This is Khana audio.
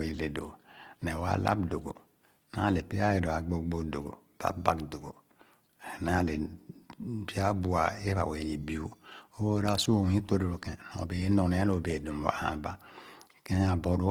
wēē lē dòò-neh waa a’lab dogò. Naale pya wēē dōō a’ gbogbog dogō, bag-bag dogò ē ànaa be pya bua é ba bèè yup biu. Oo dāp su o’nwii tere lō kēn nyorbee é nɔ nee lō bēē dum wa āān ba Kēn a’bɔlóó